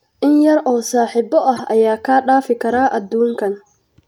In yar oo saaxiibo ah ayaa kaa dhaafi kara adduunkan.